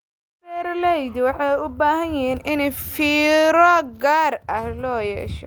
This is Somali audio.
beeralayda waxay u baahan yihiin in fiiro gaar ah loo yeesho.